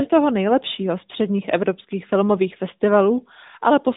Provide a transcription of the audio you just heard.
toho nejlepšího z předních evropských filmových festivalů ale